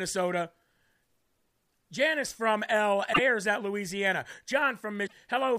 Minnesota. Janice from LA. or is that Louisiana? John from Hello